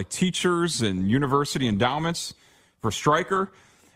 like teachers and university endowments, for Stryker,